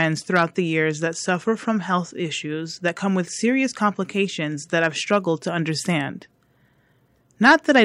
throughout the years that suffer from health issues that come with serious complications that I've struggled to understand. Not that I